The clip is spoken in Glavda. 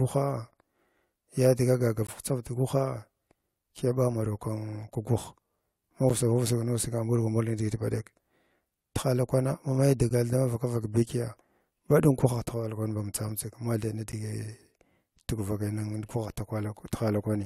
tguha ya dga gagar huts da tguhaa kiya ɓa maraw hra ti tguh mava fitsal vitsin nusiga mulgu mulg kdigit ba ɗek tihala kwana ma mai digal davaka vaki bidyəya ɓaɗum guhah tihala kwan ba imtsamtsga mathai nidigi tu kirakai nin guha hh hhala kwani